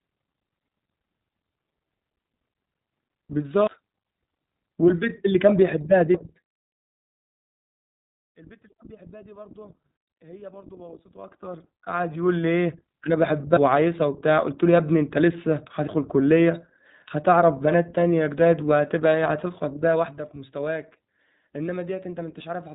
بالظبط والبنت اللي كان بيحبها ديت البنت اللي كان بيحبها دي برضه هي برضه بوظته اكتر قعد يقول لي ايه انا بحبها وعايزها وبتاع قلت له يا ابني انت لسه هتدخل كليه هتعرف بنات تانية جداد وهتبقى ايه هتدخل بقى واحده في مستواك انما ديت انت ما انتش عارف